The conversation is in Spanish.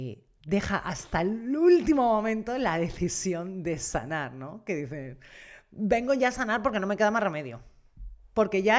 deja hasta el último momento la decisión de sanar, ¿no? Que dice, vengo ya a sanar porque no me queda más remedio. Porque ya